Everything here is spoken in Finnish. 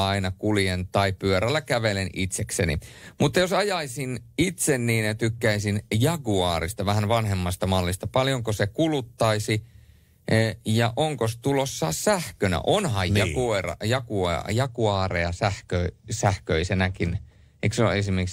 aina kuljen tai pyörällä kävelen itsekseni. Mutta jos ajaisin itse, niin tykkäisin Jaguarista, vähän vanhemmasta mallista. Paljonko se kuluttaisi e, ja onko tulossa sähkönä? Onhan niin. jakuera, jakua, Jaguareja sähkö, sähköisenäkin. Eikö se ole esimerkiksi